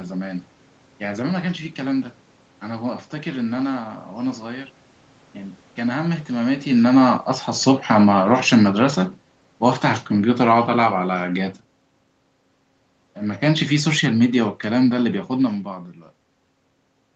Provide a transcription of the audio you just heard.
زمان يعني زمان ما كانش فيه الكلام ده أنا هو أفتكر إن أنا وأنا صغير يعني كان أهم اهتماماتي إن أنا أصحى الصبح ما أروحش المدرسة وأفتح الكمبيوتر أقعد ألعب على جاتا ما كانش فيه سوشيال ميديا والكلام ده اللي بياخدنا من بعض دلوقتي